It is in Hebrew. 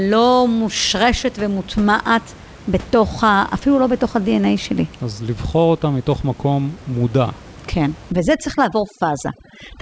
ולא מושרשת ומוטמעת בתוך, ה, אפילו לא בתוך ה-DNA שלי. אז לבחור אותה מתוך מקום מודע. כן, וזה צריך לעבור פאזה. אתה לא יכול